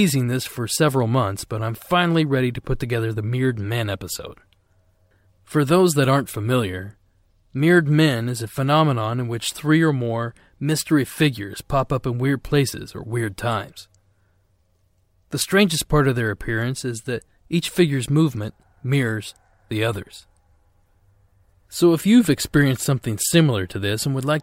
teasing this for several months, but I'm finally ready to put together the Mirrored Men episode. For those that aren't familiar, Mirrored Men is a phenomenon in which three or more mystery figures pop up in weird places or weird times. The strangest part of their appearance is that each figure's movement mirrors the others. So if you've experienced something similar to this and would like